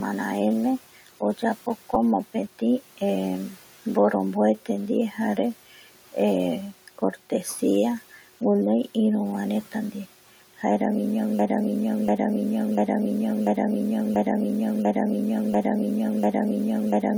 tamaraeme oyapo mopeti boronboete ndie jare eh cortesia guinoi iruvareta jaeramiñovi